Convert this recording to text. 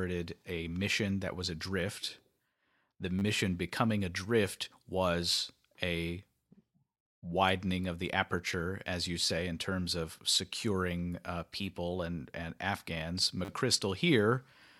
inherited a mission that was adrift. The mission becoming adrift was a widening of the aperture, as you say, in terms of securing uh, people and, and Afghans. McChrystal here